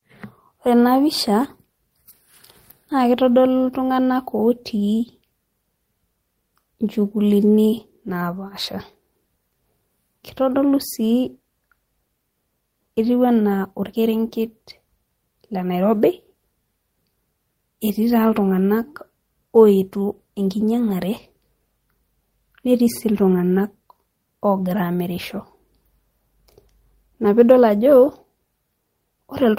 Ore ena pisha naa kitodolu iltunganak otii inchugulini napaasha. kitodolu sii etiu anaa olkerenket le Nairobi, etii taa iltunganak oyetuo enkinyiang'are, netii sii iltunganak oogira amirisho. ina pee idol ajo ore